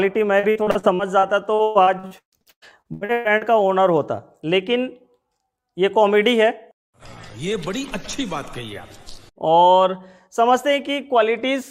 quality मैं भी थोड़ा समझ जाता तो आज बड़े ब्रांड का ओनर होता लेकिन ये कॉमेडी है ये बड़ी अच्छी बात कही आप और समझते हैं कि क्वालिटीज़